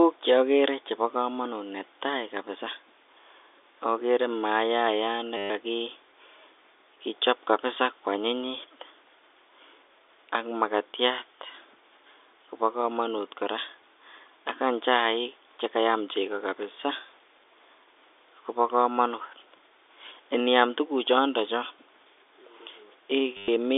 cheokere chebokomonut netai kabisa okere maayat nekokichob kabisa kwanyinyit ak makatiat kobokomonut kora ak any chaik chekayam cheko kabisaa kobokomonut, iniam tukuchondo chon ikimitu